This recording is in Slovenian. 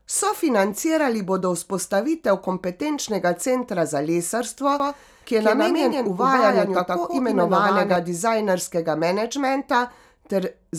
Sofinancirali bodo vzpostavitev kompetenčnega centra za lesarstvo, ki je namenjen uvajanju tako imenovanega dizajnerskega menedžmenta ter